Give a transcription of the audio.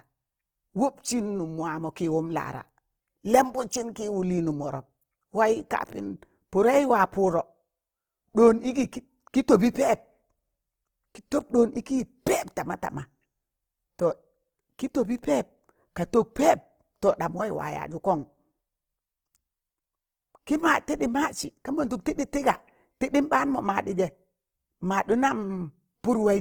wọpsịn nụm wama kịwụm lara lẹmbụdsịn kịwụ lịịnụm wọrọp waị kapin pụdẹị wa pụdọ ɗọọn ịgị kị tọbị pẹp, kị tob ɗọọn ịkị pẹp tamatama, to ki tobi peep, ka tob peb ɗam waị wa yaazọ kọng, kị mad tịɗị madsị ka mandụk tiɗị tịga? tịɗim ɓaan mọ madị zẹ madụ nam pụrụ waịz